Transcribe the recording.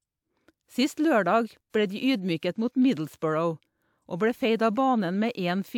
Sist lørdag ble de ydmyket mot Middlesbrough, og ble feid av banen med